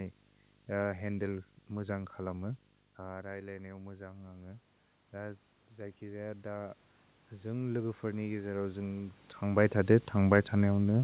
हेन्देल् मुजन्ग् खल मे रैलेइनेउ मुजन्ग् अग। द द्जय्किजिअ द द्जुन्ग् लगु फर्नि किजेर द्जुन्ग् थन्ग्बैथदे, थन्ग्बैथने औनु